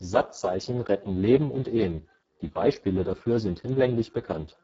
Satzzeichen retten Leben und Ehen, die Beispiele dafür sind hinlänglich bekannt.